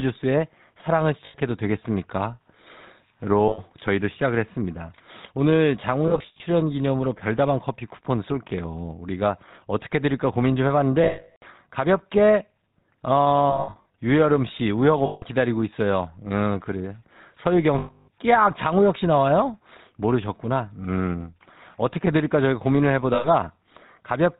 주스의 사랑을 시작해도 되겠습니까? 로 저희도 시작을 했습니다. 오늘 장우혁 씨 출연 기념으로 별다방 커피 쿠폰 쏠게요. 우리가 어떻게 드릴까 고민 좀 해봤는데 가볍게 어 유여름 씨 우혁 기다리고 있어요. 음 그래요. 서유경 끼악 장우혁 씨 나와요? 모르셨구나. 음 어떻게 드릴까 저희가 고민을 해보다가 가볍게